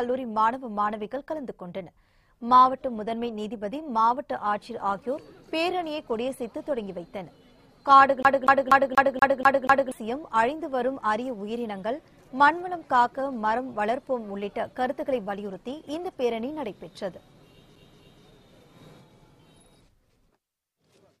கல்லூரி மாணவ மாணவிகள் கலந்து கொண்டனர் மாவட்ட முதன்மை நீதிபதி மாவட்ட ஆட்சியர் ஆகியோர் பேரணியை கொடியசைத்து தொடங்கி வைத்தனர் காடுகளின் அவசியம் அழிந்து வரும் அரிய உயிரினங்கள் மண்வளம் காக்க மரம் வளர்ப்போம் உள்ளிட்ட கருத்துக்களை வலியுறுத்தி இந்த பேரணி நடைபெற்றது